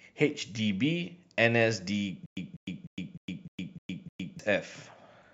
H D B N S D F